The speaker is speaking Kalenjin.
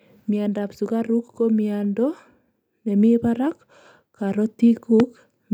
miandap sugaruk ko miando me mi barak karotikguk